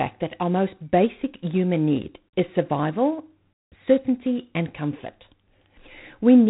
fact that our most basic human need is survival, certainty, and comfort. We